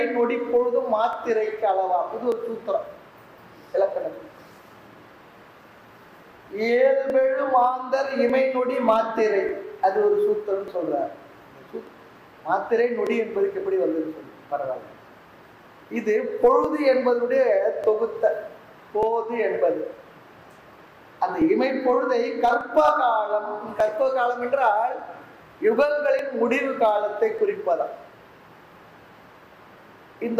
நொடி பொழுதும் மாத்திரைக்கு அளவா இது ஒரு சூத்திரம் இலக்கணம் ஏழ்வெழு மாந்தர் இமை நொடி மாத்திரை அது ஒரு சூத்திரம் சொல்றார் மாத்திரை நொடி என்பதுக்கு எப்படி வந்தது சொல்லி பரவாயில்ல இது பொழுது என்பதுடைய தொகுத்த போது என்பது அந்த இமைப்பொழுதை கற்ப காலம் கற்ப காலம் என்றால் யுகங்களின் முடிவு காலத்தை குறிப்பதா இந்த